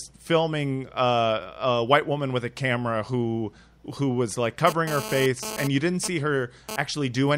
filming uh, a white woman with a camera who who was like covering her face and you didn't see her actually do